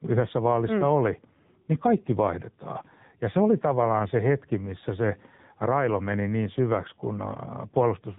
yhdessä vaalissa mm. oli, niin kaikki vaihdetaan. Ja se oli tavallaan se hetki, missä se railo meni niin syväksi, kun äh, puolustusministeri,